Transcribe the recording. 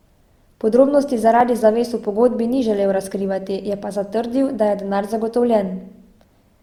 Podrobnosti zaradi zavez v pogodbi ni želel razkrivati, je pa zatrdil, da je denar zagotovljen.